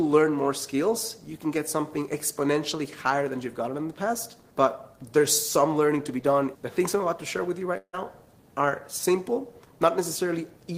learn more skills, you can get something exponentially higher than you've gotten in the past. But there's some learning to be done. The things I'm about to share with you right now are simple, not necessarily